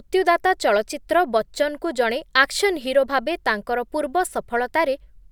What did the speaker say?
'ମୃତ୍ୟୁଦାତା' ଚଳଚ୍ଚିତ୍ର ବଚନ୍‌ଙ୍କୁ ଜଣେ ଆକ୍ସନ୍‌ ହିରୋ ଭାବେ ତାଙ୍କର ପୂର୍ବ ସଫଳତାରେ